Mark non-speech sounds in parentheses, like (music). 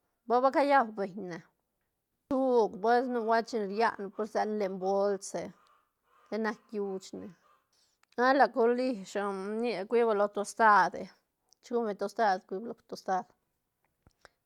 ba- ba cayau beñ ne, (unintelligible) (noise) pues nubuelt chin rian ne pues rselane len bolse ten nac yuchne a la colish (hesitation) nic cuiba lo tosta de chi guñ beñ tostad cuibe lo tostad